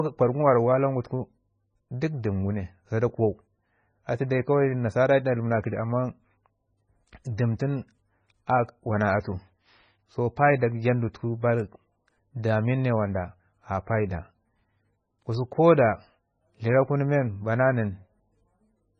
kwargun wa lawangu tuku dək dəm gu ne zaɗa kuwau nasara ɗalmina amman kə ri dəm tun a wanan atu so paida jandu tuku baal damin ne mi wara a paida. Gusku ko da tləra kuno ne bana nən